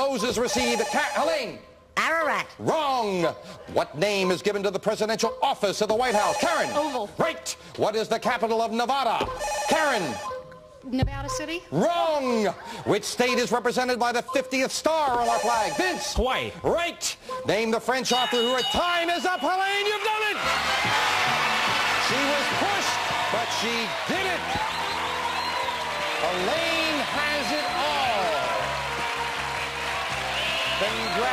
Moses receive a cat? Helaine. Ararat. Wrong. What name is given to the presidential office of the White House? Karin. Oval. Right. What is the capital of Nevada? Karin. Nevada City? Wrong! Which state is represented by the 50th star on our flag? Vince! Hawaii. Right! Name the French author who at time is up. Helaine, you've done it! She was pushed, but she did it! Helaine has it all.